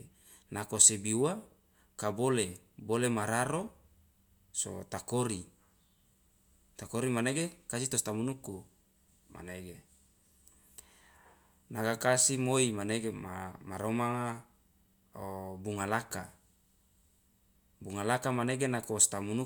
nako sibi uwa ka bole bole ma raro so ta kori ta kori manege kaje tostamunuku manege nagakasi moi manege maromanga o bunga laka bunga laka manege nako wostamunuku